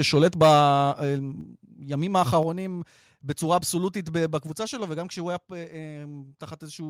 ששולט בימים אה, האחרונים בצורה אבסולוטית בקבוצה שלו, וגם כשהוא היה אה, אה, תחת איזשהו